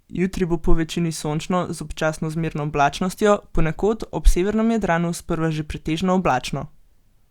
Jutri bo povečini sončno z občasno zmerno oblačnostjo, ponekod ob severnem Jadranu sprva še pretežno oblačno.